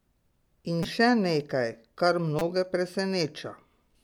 In še nekaj, kar mnoge preseneča.